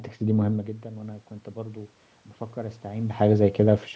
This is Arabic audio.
اناليتكس دي مهمة جدا وانا كنت برضو بفكر استعين بحاجة زي كده في